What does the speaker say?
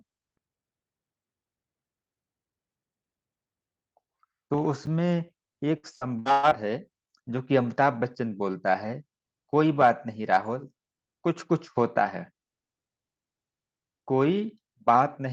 तो उसमें एक संवाद है जो कि अमिताभ बच्चन बोलता है कोई बात नहीं राहुल कुछ कुछ होता है कोई बात नहीं